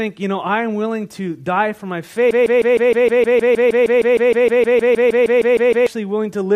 think, you know, I am willing to die for my faith, actually willing to live